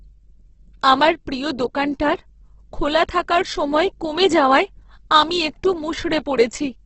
আমার প্রিয় দোকানটার খোলা থাকার সময় কমে যাওয়ায় আমি একটু মুষড়ে পড়েছি।